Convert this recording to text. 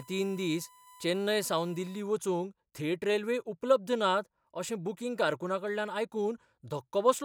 तीन दिस चेन्नईसावन दिल्ली वचूंक थेट रेल्वे उपलब्ध नात अशें बुकींग कारकुनाकडल्यान आयकून धक्को बसलो